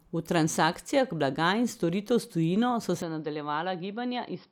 V transakcijah blaga in storitev s tujino so se nadaljevala gibanja iz